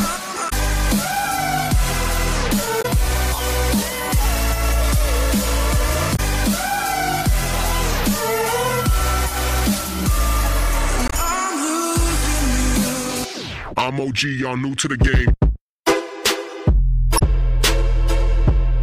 G, y'all new to the game.